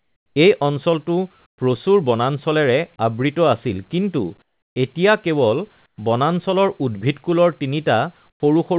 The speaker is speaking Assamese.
এই অঞ্চলটো প্ৰচুৰ বনাঞ্চলেৰে আবৃত আছিল কিন্তু এতিয়া কেৱল বনাঞ্চলৰ উদ্ভিদকূলৰ তিনিটা সৰু